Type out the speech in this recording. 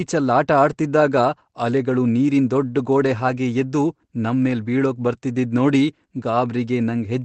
ಬೀಚಲ್ಲ್ ಆಟ ಆಡ್ತಿದ್ದಾಗ ಅಲೆಗಳು ನೀರಿನ್ ದೊಡ್ಡ್ ಗೋಡೆ ಹಾಗ್ ಎದ್ದು ನಮ್ಮೇಲ್ ಬೀಳೋಕ್ ಬರ್ತಿದ್ದಿದ್ ನೋಡಿ ಗಾಬ್ರಿಗೆ ನಂಗ್ ಹೆಜ್ಜೆ